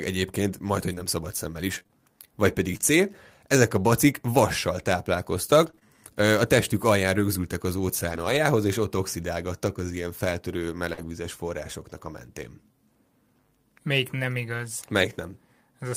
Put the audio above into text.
egyébként majd, hogy nem szabad szemmel is. Vagy pedig C, ezek a bacik vassal táplálkoztak, a testük alján rögzültek az óceán aljához, és ott oxidálgattak az ilyen feltörő melegvizes forrásoknak a mentén. Melyik nem igaz? Melyik nem? Ez a